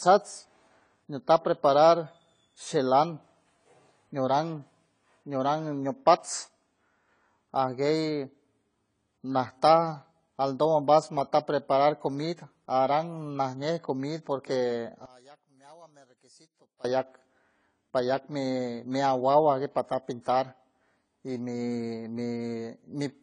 Catsats ñuta preparar cilan ñuran ñuran ñupats ajguey najta aldom ombas mata preparar comid aran najñe comid porque ayac meawan mi requisito payac payac mi mi awaw aguey ata pintar y mi mi